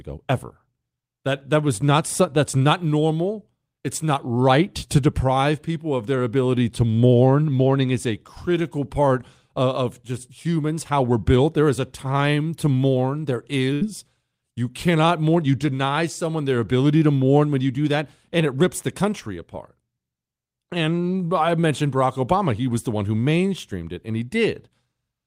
ago, ever. That that was not that's not normal. It's not right to deprive people of their ability to mourn. Mourning is a critical part uh, of just humans, how we're built. There is a time to mourn. There is. You cannot mourn. You deny someone their ability to mourn when you do that, and it rips the country apart. And I mentioned Barack Obama. He was the one who mainstreamed it, and he did.